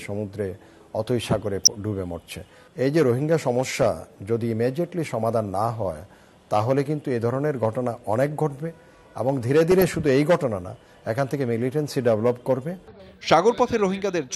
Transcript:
সমুদ্রে অতই সাগরে ডুবে মরছে এই যে রোহিঙ্গা সমস্যা যদি ইমিডিয়েটলি সমাধান না হয় তাহলে কিন্তু এ ধরনের ঘটনা অনেক ঘটবে এবং ধীরে ধীরে শুধু এই ঘটনা না এখান থেকে মিলিটেন্সি ডেভেলপ করবে সাগরপথে রোহিঙ্গাদের